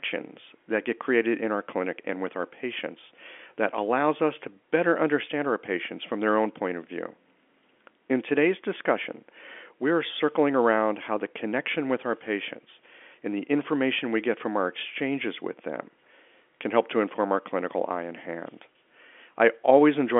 connections that get created in our clinic and with our patients that allows us to better understand our patients from their own point of view. In today's discussion, we are circling around how the connection with our patients and the information we get from our exchanges with them can help to inform our clinical eye and hand. I always enjoy